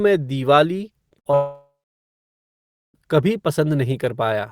मैं दीवाली, और कभी पसंद नहीं कर पाया